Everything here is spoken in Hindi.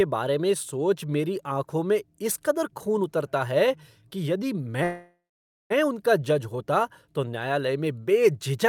के बारे में सोच मेरी आँखों में इस कदर खून उतरता है कि यदि मैं उनका जज होता तो न्यायालय में बेझिझक